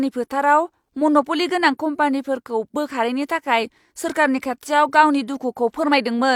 फोथाराव मन'प'लि गोनां कम्पानिफोरखौ बोखारैनि थाखाय सोरखारनि खाथियाव गावनि दुखुखौ फोरमायदोंमोन।